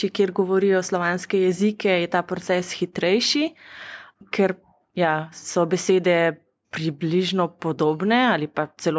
kjer govorijo slovanske jezike, je ta proces hitrejši, ker ja, so besede približno podobne ali pa celo